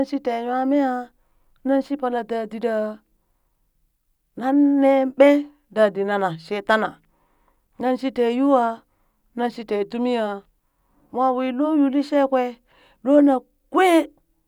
shi tee nwa mee aa, nan shi pala dadit aa, nan ne ɓee dadit nana shee tana, nan shi tee yuu aa, nan shi tee tumii aa, moo wi loo yuulishee kwee loona kwee